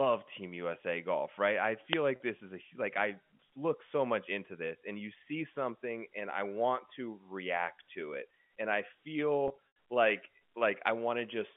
love Team USA golf, right? I feel like this is a like I look so much into this, and you see something, and I want to react to it, and I feel like like I want to just